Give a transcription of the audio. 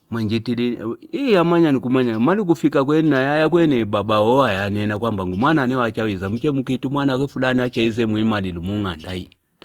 Mwingitiri iyamanyanukumanga maele kufika kwene nayo kwene yababayo wayanena kwamba ngumwanane wacha wize mche mkite mwanakwe fulani achemwimalile mung'anda hii